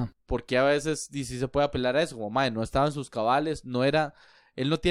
porque a veces y si se puede apelar a eso? Como, ma, no estaba en sus cabales, no era, él no tiene